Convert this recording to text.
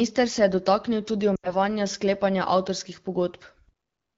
Minister se je dotaknil tudi omejevanja sklepanja avtorskih pogodb.